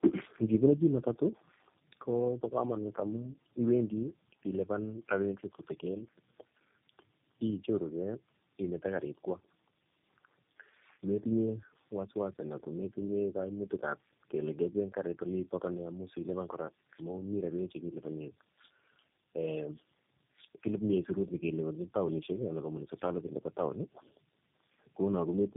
Ngipune chi matatu ko pa kamanut amu iwendi chi ilipan rapinik che tutikin, ichorugei, imete kariit kowa. Metinye wasiwasi anan ko metinye kaimutik ile ke cheng' karit ole ipakane amu siilipan kora, amu mi rapinik che kelipani. Mi aisurut ne kelipanchin taonishek anan ko municipality nepo taon kouno ko metinye